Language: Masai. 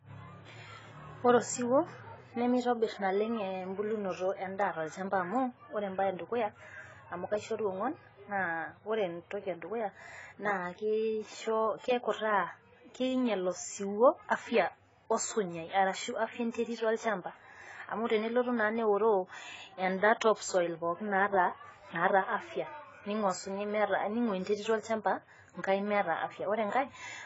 Ore osiwuo. nimitobir naleng ebulunoto edaa tololchampa amu, ore ebae, edukuya amu kaishoru onguan. ore entoki edukuya, naa ore entoki edukuya kekutaa .keingial osiwuo afia enterit olchampa .amu tenelotu naa neoroo eda topsoil Pookin naata afia. ningua enterit olchampa meeta afia. ore enkae.